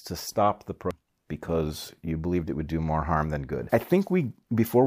to stop the program because you believed it would do more harm than good. I think we, before